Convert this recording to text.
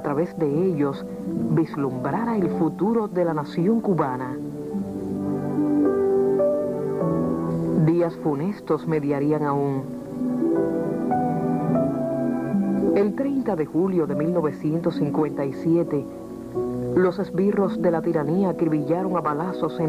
través de ellos vislumbrara el futuro de la nación cubana. Días funestos mediarían aún. El 30 de julio de 1957, los esbirros de la tiranía acribillaron a balazos en